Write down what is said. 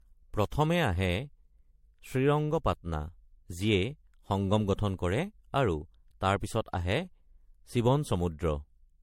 প্ৰথমে আহে শ্ৰীৰংগপাট্না, যিয়ে সংগম গঠন কৰে, আৰু তাৰ পিছত আহে শিৱনসমুদ্ৰ।